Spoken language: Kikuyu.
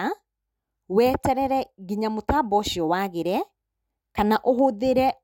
weterere nginya mũtambo ũcio wagĩre, kana ũhũthĩre